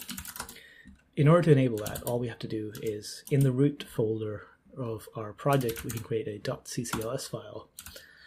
In order to enable that, all we have to do is in the root folder of our project, we can create a .ccls file.